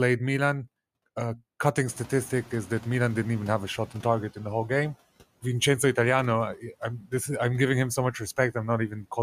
Milan. A uh, cutting statistic is that Milan didn't even have a shot on target in the whole game Vincenzo Italiano, I'm this I'm giving him so much respect. I'm not even calling